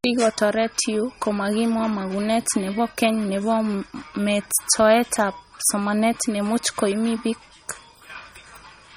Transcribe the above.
Sikotoret yuu, komakimwa magunet nebo keny nebo metoetab somanet, nemuch koimi bik